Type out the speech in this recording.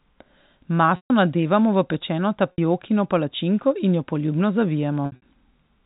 Maso nadevamo v pečeno tapiokino palačinko in jo poljubno zavijemo.